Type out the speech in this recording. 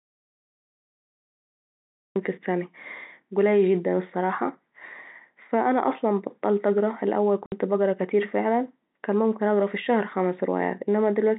في السنه قليل جدا الصراحه ، فا أنا اصلا بطلت اقري الأول كنت بقري كتير فعلاً كان ممكن اقري في الشهر خمس روايات إنما